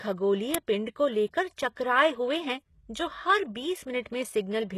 खगोलीय पिंड को लेकर चकराए हुए हैं जो हर बीस मिनट में सिग्नल